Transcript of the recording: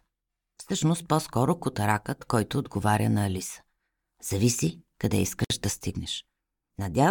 всъщност по-скоро котаракът, който отговаря на Алиса. Зависи къде искаш да стигнеш. Надявам